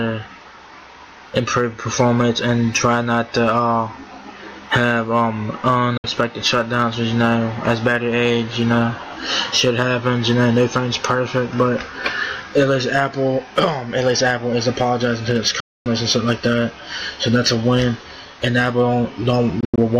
to improve performance and try not to uh, have um unexpected shutdowns, you know, as battery age, you know, shit happens, you know, nothing's perfect, but at least Apple, at least Apple is apologizing to its customers and stuff like that, so that's a win, and Apple don't, don't